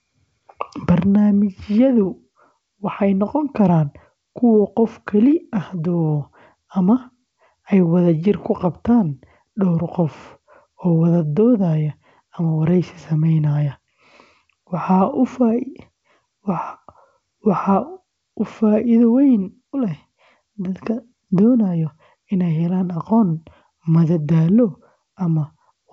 Barnaamijyadu waxay noqon karaan kuwo qof keli ah duubo ama ay wadajir u qabtaan dhowr qof oo wada doodaya ama wareysi sameynaya. Waxa uu faa’iido weyn u leeyahay dadka doonaya inay helaan aqoon, madadaalo, ama